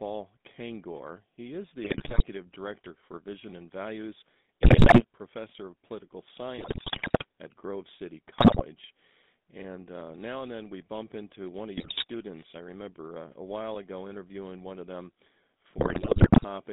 Paul Kengor. He is the executive director for Vision and Values and professor of political science at Grove City College. And uh, now and then we bump into one of your students. I remember uh, a while ago interviewing one of them for another topic